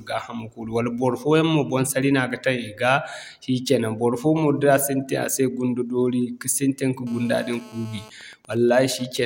gaa hamo kuuru. Wala barfoyaŋ mo boŋ-sari moua ga taŋ i ga, shikenan barfo mo da a sintin a se gunde doori ka sintin ka gunda din kuubi wallahi shikenan